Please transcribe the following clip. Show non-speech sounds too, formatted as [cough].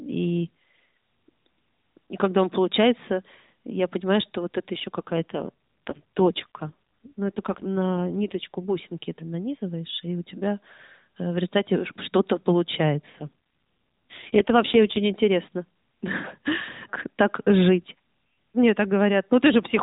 И, и когда он получается, я понимаю, что вот это еще какая-то там точка. но это как на ниточку бусинки это нанизываешь, и у тебя э, в результате что-то получается. И это вообще очень интересно. [laughs] так жить. Мне так говорят, ну ты же